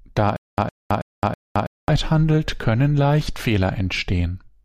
Da Handarbeit handelt, können leicht Fehler entstehen.